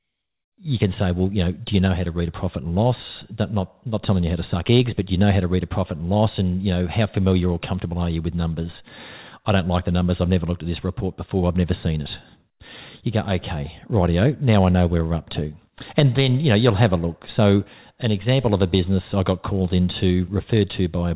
you can say, well, you know, do you know how to read a profit and loss? Not not telling you how to suck eggs, but you know how to read a profit and loss, and you know how familiar or comfortable are you with numbers? I don't like the numbers. I've never looked at this report before. I've never seen it. You go, okay, rightio. Now I know where we're up to, and then you know you'll have a look. So, an example of a business I got called into, referred to by a